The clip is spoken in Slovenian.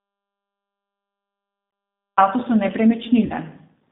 statusu nepremičnine.